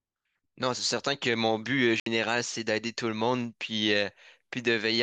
Non, c'est certain que mon but euh, général, c'est d'aider tout le monde, puis, euh, puis de veiller